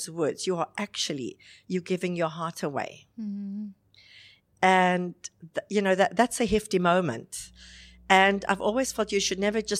words, you are actually, you're giving your heart away. Mm-hmm. And, th- you know, that, that's a hefty moment. And I've always felt you should never just